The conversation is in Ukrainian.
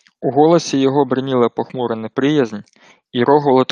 У голосі його бриніла похмура неприязнь, і Рогволод